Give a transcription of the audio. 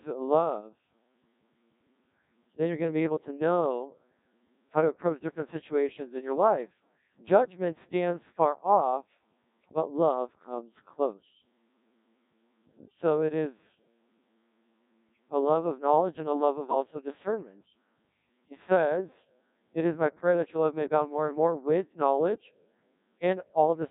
love. Then you're going to be able to know how to approach different situations in your life. Judgment stands far off, but love comes close. So it is a love of knowledge and a love of also discernment. He says, It is my prayer that your love may abound more and more with knowledge and all